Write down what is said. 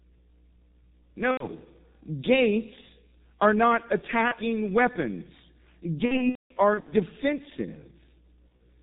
No, gates are not attacking weapons, gates are defensive.